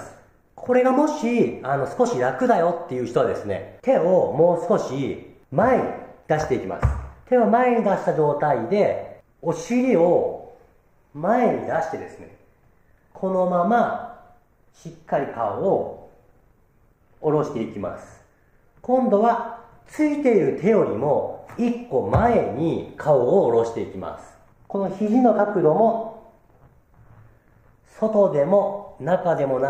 すこれがもしあの少し楽だよっていう人はですね手をもう少し前に出していきます手を前に出した状態でお尻を前に出してですねこのまましっかり顔を下ろしていきます今度はついている手よりも一個前に顔を下ろしていきますこの肘の角度も外でも中でもな